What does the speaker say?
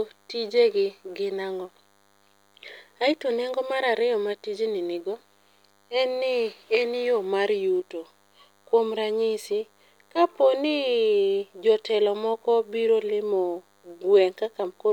tijegi gin ang'o. Aeto nengo mar ariyo ma tijni nigo, en ni en yo mar yuto, kuom ranyisi, kapo ni jotelo moko obiro limo gweng' kaka koro